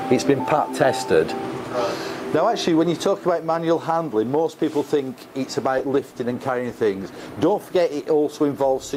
it's been PAT tested. Now, actually, when you talk about manual handling, most people think it's about lifting and carrying things. Don't forget it also involves